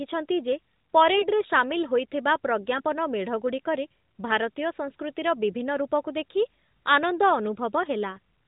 ଲେଖିଛନ୍ତି ଯେ, ପରେଡ଼ରେ ସାମିଲ ହୋଇଥିବା ପ୍ରଜ୍ଞାପନ ମେଢ଼ଗୁଡ଼ିକରେ ଭାରତୀୟ ସଂସ୍କୃତିର ବିଭିନ୍ନ ରୂପକୁ ଦେଖି ଆନନ୍ଦ ଅନୁଭବ ହେଲା ।